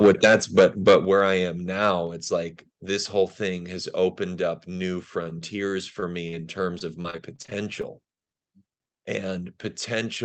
what that's but but where I am now, it's like this whole thing has opened up new frontiers for me in terms of my potential and potential